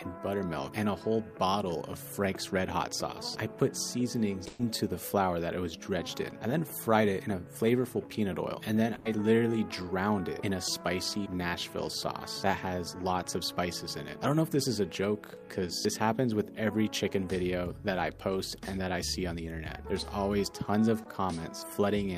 in buttermilk and a whole bottle of Frank's Red Hot sauce. I put seasonings into the flour that it was dredged in. I then fried it in a flavorful peanut oil. And then I literally drowned it in a spicy Nashville sauce that has lots of spices in it. I don't know if this is a joke because this happens with every chicken video that I post and that I see on the internet. There's always tons of comments flooding